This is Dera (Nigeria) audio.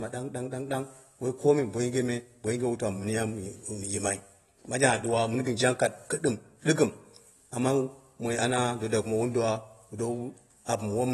ɗang ɗang woi komiu bo yinge me min, ya ɗɨm min yimai ɓangje anya ɗuwa mɨn gɨn gankat kɨɗɨm, ɗɨgɨm amma moi ana dwadwai kumo won dowa wu dowu apumu won